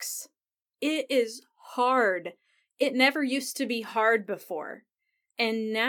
It is hard. It never used to be hard before. And